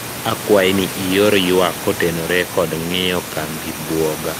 akwayi ni ior ywak kotenore kod ng'iyo kambi buoga